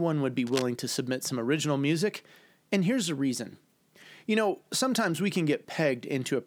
would be willing to submit some original music, and here's the reason. You know, sometimes we can get pegged into a